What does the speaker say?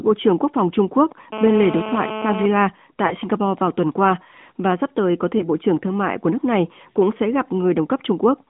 Bộ trưởng Quốc phòng Trung Quốc bên lề đối thoại Shangri-La tại Singapore vào tuần qua và sắp tới có thể Bộ trưởng Thương mại của nước này cũng sẽ gặp người đồng cấp Trung Quốc.